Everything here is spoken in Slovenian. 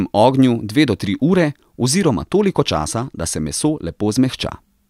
ognju dve do tri ure oziroma toliko časa, da se meso lepo zmehča.